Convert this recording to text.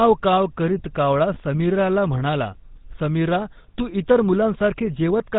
काव काव करीत कावळा समीराला म्हणाला, समीरा तू इतर मुलांसारखे जेवत का